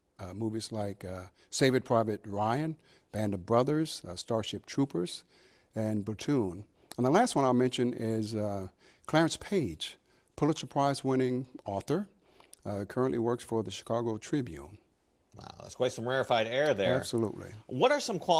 uh, movies like uh, Saving Private Ryan, Band of Brothers, uh, Starship Troopers, and Platoon. And the last one I'll mention is uh, Clarence Page, Pulitzer Prize winning author, currently works for the Chicago Tribune. Wow, that's quite some rarefied air there. Absolutely. What are some